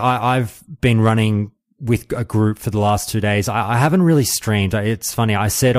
I, I've been running with a group for the last two days. I, I, haven't really streamed. It's funny. I said